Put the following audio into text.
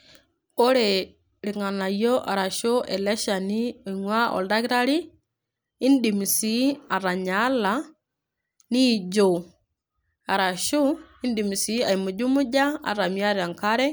ore irng'anayio arashu ele shani oing'ua oldakitari, indim sii atanyaala niijio. Arashu indim sii aimujumuja ata miata enkare